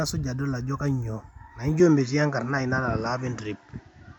nasuj adol ajo kainyoo naijo metii enkarna aai natalaa e trip